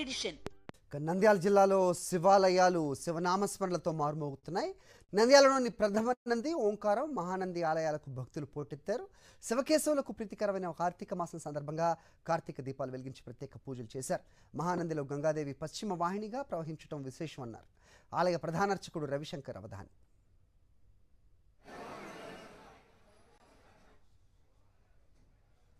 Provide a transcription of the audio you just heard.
edition Nandyal జిల్లాలో శివాలయాలు శివనామస్మరణలతో మారుమోగుతున్నాయి నంద్యాలలోని ప్రథమ నంది ఓంకారం మహానంది ఆలయాలకు భక్తులు పోటెత్తారు శివకేశవులకు ప్రీతికరమైన కార్తీక మాసం సందర్భంగా కార్తీక దీపాలు వెలిగించి ప్రత్యేక పూజలు చేశారు మహానందిలో గంగాదేవి పశ్చిమ వాహినిగా ప్రవహించడం విశేషమన్నారు ఆలయ ప్రధానార్చకుడు రవిశంకర్ అవధాని